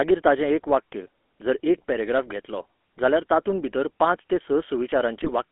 मागीर ताचें एक वाक्य, जर एक पेरॅग्राफ घेतलो, जाल्यार तातूंत भितर पांच ते स सुविचाराचीं